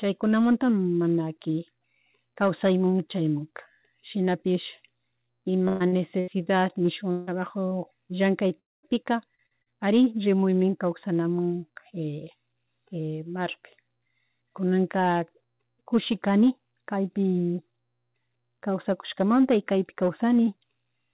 chaykunamuta mana aki kawsamun chaymunka shinapish ima necesidad nishun trabajo llankay tiyakpika ari rimuymin kawsanamun marpi. Kunanka kushi kani kaypi kawsakushkamanta y kaypi kawsani